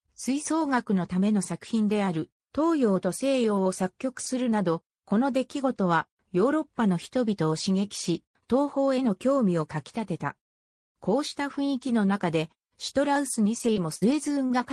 吹奏楽のための作品である東洋と西洋を作曲するなど、この出来事はヨーロッパの人々を刺激し、東方への興味をかき立てた。こうした雰囲気の中で、シュトラウス2世もスエズ運河